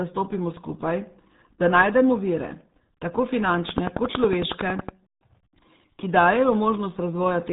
da stopimo skupaj, da najdemo vire, tako finančne kot človeške, ki dajejo možnost razvoja